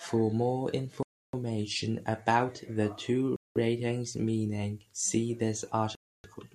For more information about the two ratings' meaning, see this article.